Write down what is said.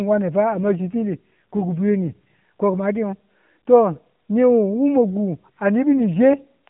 wane fa ama chi tili koki bwiyeni ko ki mayin toniwu wu mwaku anibu nichiye